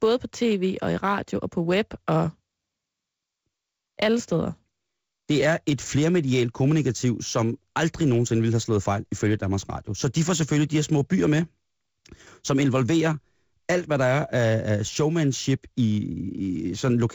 både på tv og i radio og på web og alle steder. Det er et flermedialt kommunikativ, som aldrig nogensinde ville have slået fejl ifølge Danmarks Radio. Så de får selvfølgelig de her små byer med, som involverer alt, hvad der er af showmanship i, i sådan